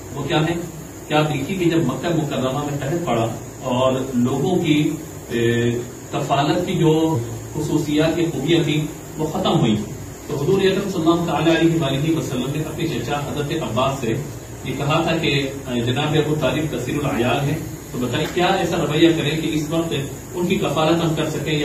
वो क्या है क्या आप देखिए कि जब मक्का मुकरमा में तहत पड़ा और लोगों की कफालत की जो खसूसियात की खूबियां थी वो खत्म हुई तो हजूर अकरम ने अपने चचा हजरत अब्बास से ये कहा था कि जनाब अबू तालिब कसीर आयाल है तो बताइए क्या ऐसा रवैया करें कि इस वक्त उनकी कफालत हम कर सकें या